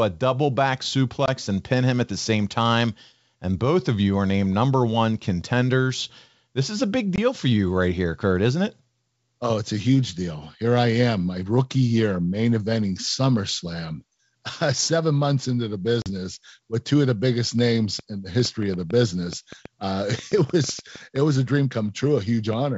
a double back suplex and pin him at the same time. And both of you are named number one contenders. This is a big deal for you right here, Kurt, isn't it? Oh, it's a huge deal. Here I am, my rookie year, main eventing SummerSlam, seven months into the business with two of the biggest names in the history of the business. Uh, it was it was a dream come true, a huge honor.